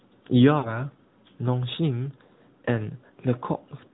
Iora Nong Shim and Le Coq